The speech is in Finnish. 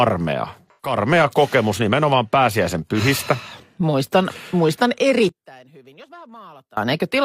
karmea karmea kokemus nimenomaan pääsiäisen pyhistä. Muistan, muistan erittäin hyvin. Jos vähän maalataan, eikö